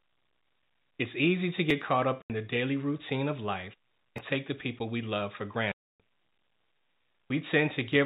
It's easy to get caught up in the daily routine of life and take the people we love for granted. We tend to give